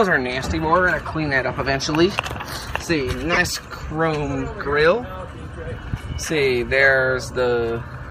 are nasty, but we're gonna clean that up eventually. See, nice chrome grill. See, there's the